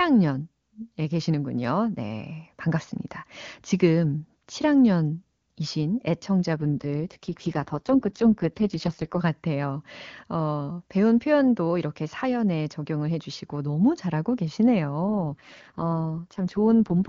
7학년에 계시는군요. 네, 반갑습니다. 지금 7학년 이신 애청자분들 특히 귀가 더 쫑긋쫑긋해지셨을 것 같아요. 어, 배운 표현도 이렇게 사연에 적용을 해주시고 너무 잘하고 계시네요. 어, 참 좋은